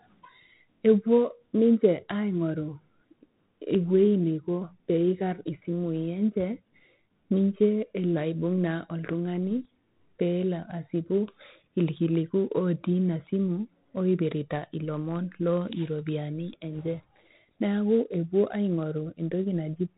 epuo ninche aing'oru ewueji neiko pee eikar isimui enche, mincho elo aibung' naa oltung'ani peelo aasipu iilkiliku ootii Ina simu oipirita ilomon loo iropiani enye , neaku epuo aing'oru entoki naji